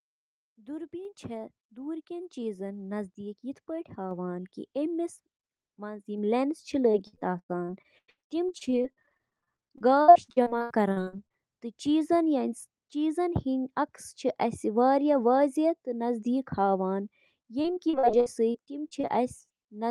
Hair dryer, چُھ اکھ electro mechanical آلہ یُس نم مَس پیٹھ محیط یا گرم ہوا چُھ وایان تاکہِ مَس خۄشٕک کرنہٕ خٲطرٕ چُھ آبُک بخارات تیز گژھان۔ ڈرائر چِھ پرتھ سٹرینڈ اندر عارضی ہائیڈروجن بانڈن ہنٛز تشکیل تیز تہٕ کنٹرول کرتھ، مس ہنٛز شکل تہٕ اندازس پیٹھ